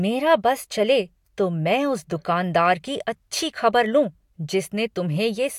मेरा बस चले तो मैं उस दुकानदार की अच्छी खबर लूँ जिसने तुम्हें ये